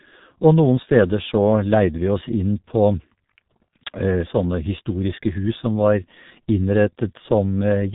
Og noen steder så leide vi oss inn på sånne historiske hus som var innrettet som